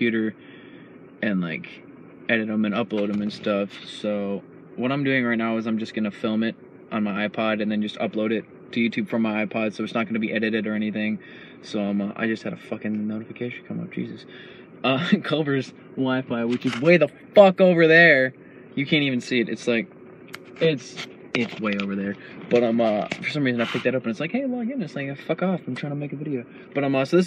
computer and like edit them and upload them and stuff. So what I'm doing right now is I'm just gonna film it on my iPod and then just upload it to YouTube from my iPod, so it's not gonna be edited or anything. So um, uh, I just had a fucking notification come up, Jesus. Uh, Culver's Wi-Fi, which is way the fuck over there. You can't even see it. It's like, it's it's way over there. But um, uh, for some reason I picked that up and it's like, hey, log in. It's like, ah, fuck off. I'm trying to make a video. But i um, uh, so this